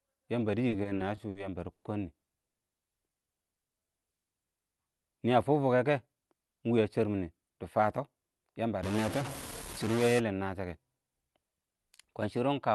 Yəmbə dɪ yɪkɛn ə shʊ yəmbə dɪ kɔɔ nɪ, nɪ ə fʊkfʊkɛ kɛ, ɪng wɪɪ ə shɛɛr mɪnɪ dɪ fətɔ Yəmbə dɪ nɛtɔ, shɪdo wɪɪ ə Yɛlɛm ɪng nəshɔ kɛ, kɔɔn shɪr ɪng kə